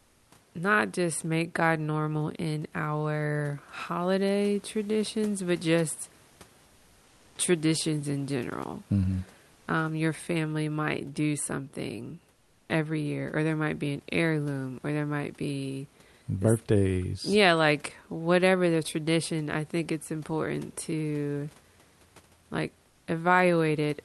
not just make God normal in our holiday traditions, but just traditions in general. Mm-hmm. Um, your family might do something every year, or there might be an heirloom, or there might be birthdays. Yeah, like whatever the tradition, I think it's important to like evaluate it